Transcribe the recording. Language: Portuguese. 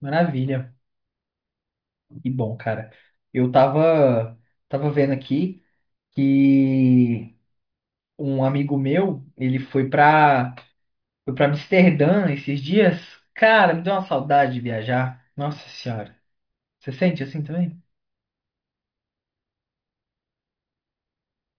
Maravilha, que bom, cara. Eu tava, tava vendo aqui que um amigo meu, ele foi pra, foi pra Amsterdã esses dias. Cara, me deu uma saudade de viajar. Nossa senhora, você sente assim também?